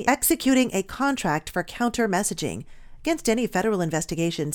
executing a contract for counter messaging against any federal investigations